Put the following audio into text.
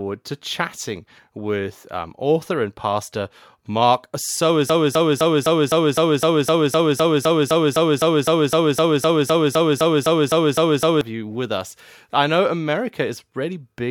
forward to chatting with um, author and pastor Mark Sowersby, you with us. I know America is a really